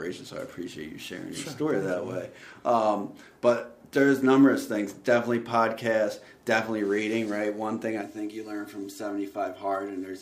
So I appreciate you sharing your sure. story that way. Um, but there's numerous things. Definitely podcasts. Definitely reading. Right. One thing I think you learn from 75 Hard, and there's